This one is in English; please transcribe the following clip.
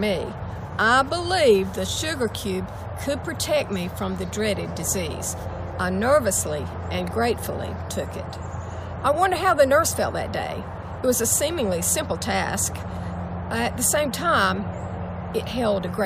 me. I believed the sugar cube could protect me from the dreaded disease. I nervously and gratefully took it. I wonder how the nurse felt that day. It was a seemingly simple task. Uh, at the same time, it held a great